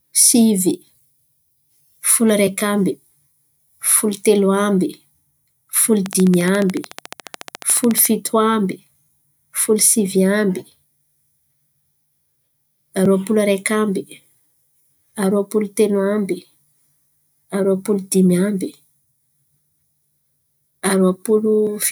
sivy, folo araiky amby, folo telo amby, folo dimy amby, folo fiot amby, folo sivy amby, aroepolo araiky amby, aroepolo telo amby, aroepolo dimy amby, aroepolo